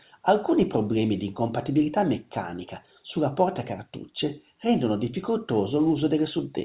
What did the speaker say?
Alcuni problemi di incompatibilità meccanica sulla porta cartucce rendono difficoltoso l'uso delle suddette.